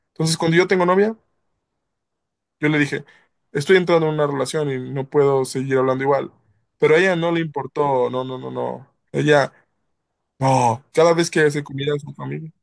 Entonces, cuando yo tengo novia, yo le dije, estoy entrando en una relación y no puedo seguir hablando igual. Pero a ella no le importó, no, no, no, no. Ella, no, cada vez que se comía a su familia.